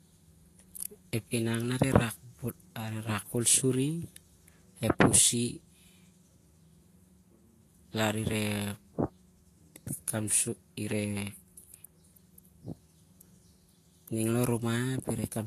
Ep inang na reh rah khol suri ep pusi lar aring. loh rumai ap ireh